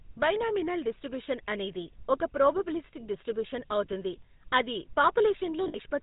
Binomial distribution అనేది ఒక probabilistic distribution అవుతుంది. అది పాపులేషన్లో నిష్పత్తిులు